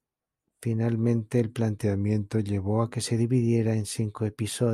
Finalmente, el planteamiento llevó a que se dividiera en cinco episodios.